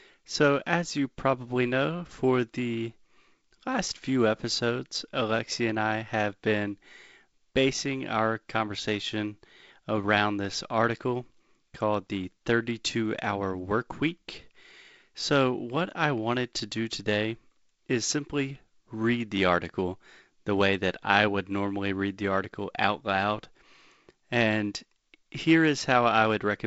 So, as you probably know, for the last few episodes, Alexi and I have been basing our conversation around this article called The 32 Hour Work Week. So, what I wanted to do today is simply read the article the way that I would normally read the article out loud. And here is how I would